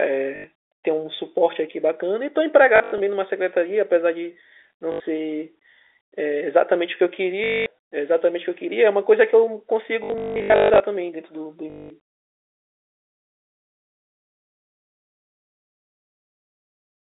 é, ter um suporte aqui bacana. E estou empregado também numa secretaria, apesar de não ser, é, exatamente o que eu queria. é exatamente o que eu queria, é uma coisa que eu consigo me realizar também dentro do, do emprego.